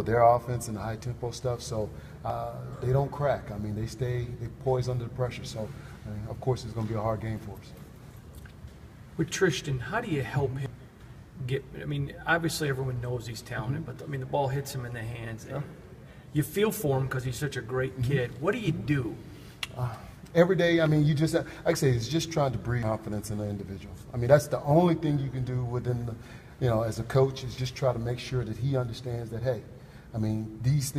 with their offense and the high tempo stuff. So uh, they don't crack. I mean, they stay, they poise under the pressure. So, uh, of course, it's going to be a hard game for us. With Trishton, how do you help get. I mean, obviously everyone knows he's talented, mm-hmm. but I mean the ball hits him in the hands. and You feel for him because he's such a great mm-hmm. kid. What do you mm-hmm. do? Uh, every day, I mean, you just, like I say, it's just trying to breathe confidence in the individual. I mean, that's the only thing you can do within, the, you know, as a coach is just try to make sure that he understands that, hey, I mean, these